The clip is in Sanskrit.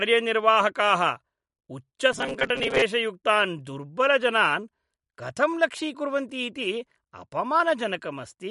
परकार्यनिर्वाहकाः उच्चसङ्कटनिवेशयुक्तान् दुर्बलजनान् कथं लक्ष्यीकुर्वन्ति इति अपमानजनकम् अस्ति।